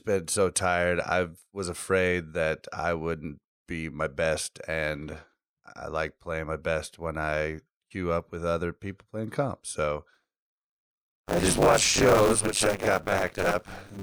been so tired. I was afraid that I wouldn't be my best, and I like playing my best when I queue up with other people playing comp. So I just watched shows, which I got backed up, and